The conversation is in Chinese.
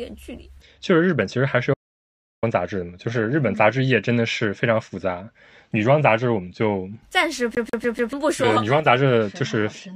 点距离。就是日本其实还是有装杂志的，嘛，就是日本杂志业真的是非常复杂。女装杂志我们就暂时先不说。女装杂志就是真